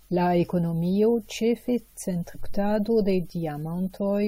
La ekonomio ĉefe centriĝas produktado de diamantoj,